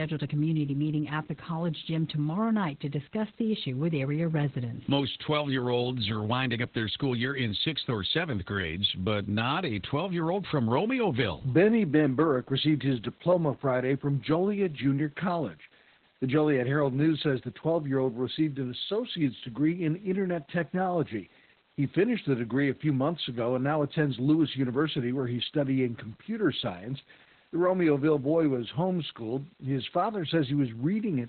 scheduled a community meeting at the college gym tomorrow night to discuss the issue with area residents. Most 12 year olds are winding up their school year in sixth or seventh grades, but not a 12 year old from Romeoville. Benny Ben received his diploma Friday from Joliet Junior College. The Joliet Herald News says the 12 year old received an associate's degree in internet technology. He finished the degree a few months ago and now attends Lewis University, where he's studying computer science. The Romeoville boy was homeschooled. His father says he was reading at